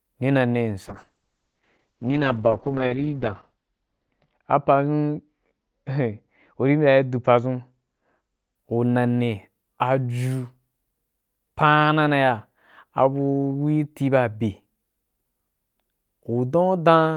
ni ne sansan ni na be ko ma ge ridan apa dʒun ehe u ri yai du padʒun u na nne agu paan na ya abu gi tii ba be u dan’u